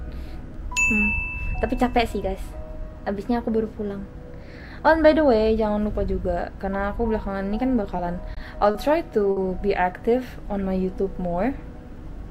hmm. tapi capek sih guys abisnya aku baru pulang oh and by the way jangan lupa juga karena aku belakangan ini kan bakalan I'll try to be active on my YouTube more